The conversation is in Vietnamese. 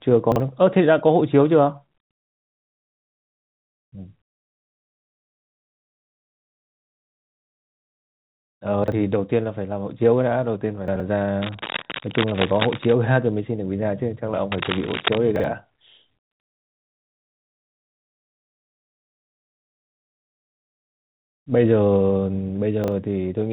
chưa có nước ơ thế đã có hộ chiếu chưa Ừ. ờ thì đầu tiên là phải làm hộ chiếu cái đã đầu tiên phải là ra nói chung là phải có hộ chiếu cái đã rồi mới xin được visa chứ chắc là ông phải chuẩn bị hộ chiếu đi cả bây giờ bây giờ thì tôi nghĩ